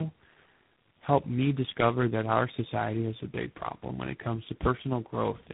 helped me discover that our society has a big problem when it comes to personal growth